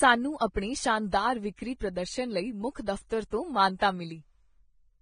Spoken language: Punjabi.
ਸਾਨੂੰ ਆਪਣੇ ਸ਼ਾਨਦਾਰ ਵਿਕਰੀ ਪ੍ਰਦਰਸ਼ਨ ਲਈ ਮੁੱਖ ਦਫ਼ਤਰ ਤੋਂ ਮਾਨਤਾ ਮਿਲੀ।